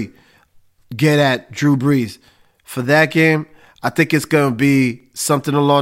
get at Drew Brees. For that game, I think it's going to be something along